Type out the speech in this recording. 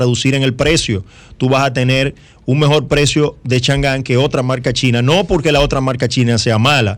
traducir en el precio. Tú vas a tener un mejor precio de Chang'an que otra marca china. No porque la otra marca china sea mala,